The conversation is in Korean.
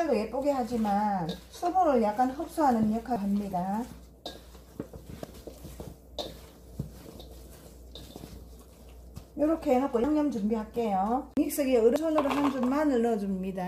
예쁘게 하지만 수분을 약간 흡수하는 역할도 합니다. 이렇게 해놓고 양념 준비할게요. 믹서기에 어른 손으로 한줌 마늘 넣어줍니다.